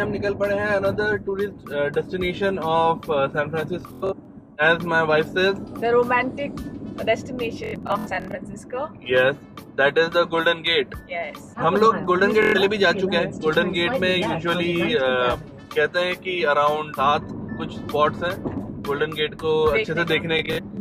हम निकल पड़े हैं another tourist destination of San Francisco as my wife से romantic destination of San Francisco yes that is the golden gate yes हम लोग गोल्डन हाँ, तो पहले भी जा चुके हैं गोल्डन गेट में यूजुअली uh, कहते हैं कि अराउंड सात कुछ स्पॉट्स हैं गोल्डन गेट को अच्छे से देखने के